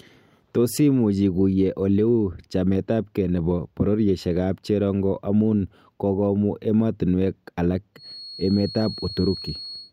Tot imuch iguye eleu chametabge nebo bororyoshiek ab Cherongo amun kogomuu emotunwek alak emetab Uturuki